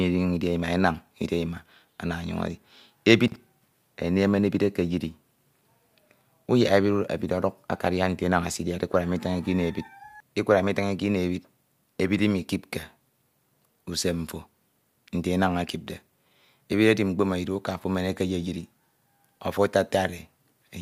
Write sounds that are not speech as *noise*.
idinyuñ idia ima enañ idia ima, ana onyoñ edi, ebid enyem edimenmen ebi ekeyin uyak ebid udọhọ yak ebid *noise* aka akadia nte enañ esidiade ikura emo itiñ iko ino ebid, ebid imikipke usem mto nte enañ ekipde, ebid edi mkpo emi edide umen uku afo ekeyeyiri ọ afo atatad e